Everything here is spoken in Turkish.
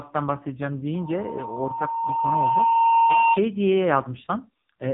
Musk'tan bahsedeceğim deyince e, ortak bir konu oldu. Herif şey diye yazmış lan.